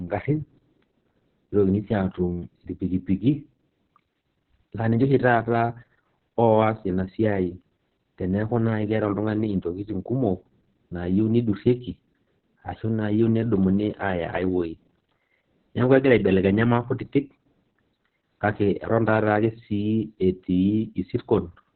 igarrin, nitokini si atum irpikipiki, na ninche oshi taata oas inasiai teneeku nai keeta oltung'ani intokiting kumok, nayieu nidurrieki ashu nayieu nedumuni aya ai woi. Neeku egira aibelekenya maakutitik, kake eton tataake si etii isirkon